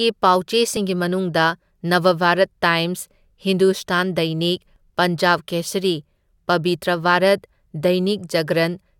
ꯄꯥꯎ ꯆꯦꯁꯤꯡꯒꯤ ꯃꯅꯨꯡꯗ ꯅꯕꯚꯥꯔꯠ ꯇꯥꯏꯝꯁ, ꯍꯤꯟꯗꯨꯁꯇꯥꯟ ꯗꯩꯅꯤꯛ, ꯄꯟꯖꯥꯕ ꯀꯦꯁꯔꯤ, ꯄꯕꯤꯇ꯭ꯔ ꯚꯥꯔꯠ, ꯗꯩꯅꯤꯛ ꯖꯥꯒ꯭ꯔꯟ,